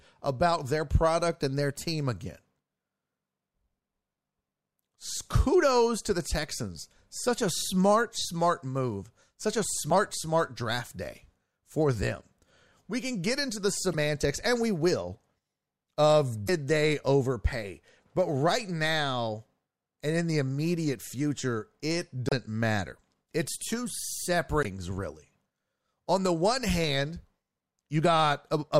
about their product and their team again kudos to the texans such a smart smart move such a smart smart draft day for them we can get into the semantics and we will of did they overpay but right now and in the immediate future it doesn't matter it's two separate things, really. On the one hand, you got a, a